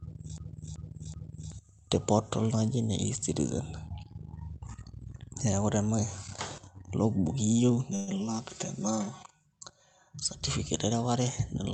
te portal naji ene eCitizen neeku tenaa logbook iyieu nilak, tenaa certificate ereware nilak